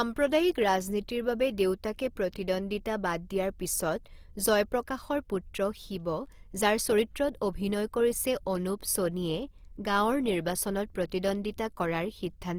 সাম্প্ৰদায়িক ৰাজনীতিৰ বাবে দেউতাকে প্ৰতিদ্বন্দিতা বাদ দিয়াৰ পিছত জয়প্ৰকাশৰ পুত্ৰ শিৱ যাৰ চৰিত্ৰত অভিনয় কৰিছে অনুপ সোণীয়ে গাঁৱৰ নিৰ্বাচনত প্ৰতিদ্বন্দিতা কৰাৰ সিদ্ধান্ত